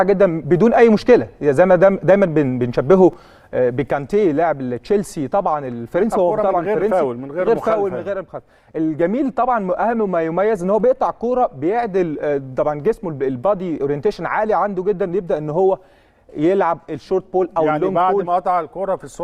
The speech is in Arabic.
جدا بدون اي مشكله زي ما دايما بنشبهه آه، بكانتي لاعب تشيلسي طبعا الفرنسي هو طبعا من غير فاول من غير, غير فاول من غير مخالفه الجميل طبعا اهم ما يميز ان هو بيقطع كوره بيعدل آه، طبعا جسمه البادي اورينتيشن عالي عنده جدا يبدا ان هو يلعب الشورت بول او يعني بعد بول يعني بعد ما قطع الكره في الصوره